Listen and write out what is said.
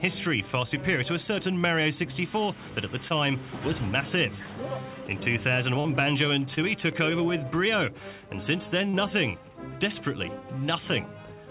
history, far superior to a certain Mario 64 that at the time was massive. In 2001, Banjo and Tooie took over with Brio, and since then, nothing. Desperately, nothing.